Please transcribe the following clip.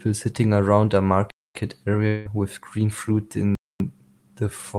sitting around a market area with green fruit in the